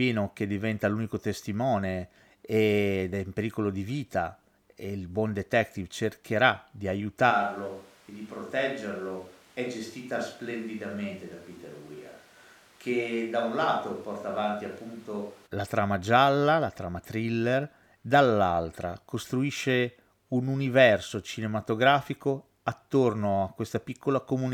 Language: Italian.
bambino che diventa l'unico testimone ed è in pericolo di vita e il buon detective cercherà di aiutarlo e di proteggerlo è gestita splendidamente da Peter Weir che da un lato porta avanti appunto la trama gialla, la trama thriller, dall'altra costruisce un universo cinematografico attorno a questa piccola